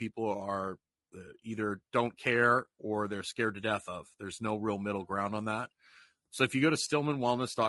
people are uh, either don't care or they're scared to death of. There's no real middle ground on that. So if you go to stillmanwellness.com,